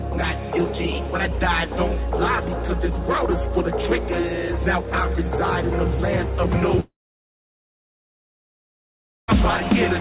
not guilty. When I die, don't lie because this world is full of trickers. Now I reside in the land of no